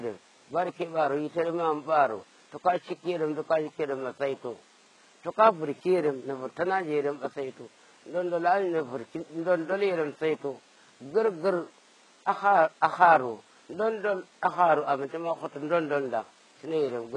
yarem, mbu barke mbaro yitarem ma mbu mbaro to ka shiki yerem nduk ka shiki yerem mba sai to toka vurki ye rem nu vur tana je mba sai to. ndodola nje nu vurn dondol sai to gurgur a ha a haro dondol a haro amma chema huti dondol ndan